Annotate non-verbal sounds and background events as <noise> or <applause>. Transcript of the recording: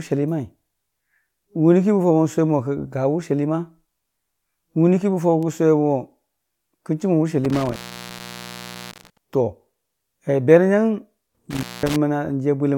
ursheliimai, wʊni ki bʊ faʊgo mo gəka urshelima, n'wʊniiki bə faʊgo n'sʊwe mo kən chumə ursheliimawa <unintelligible> berə nyang mʊna n'jiiya bwiləmri